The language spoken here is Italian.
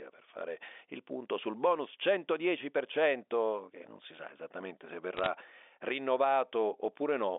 per fare il punto sul bonus 110%, che non si sa esattamente se verrà rinnovato oppure no